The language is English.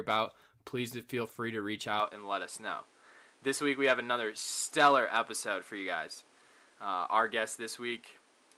about, please feel free to reach out and let us know. This week, we have another stellar episode for you guys. Uh, our guest this week I think